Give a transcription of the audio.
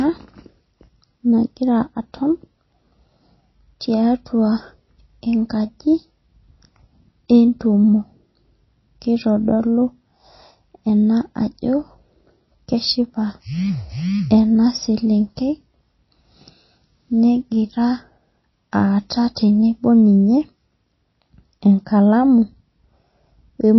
nagira aton tiatua enkaji entumo. Kitodolu ena ajo keshipa ena selenkei negira aata tenebo ninye enkalamu wee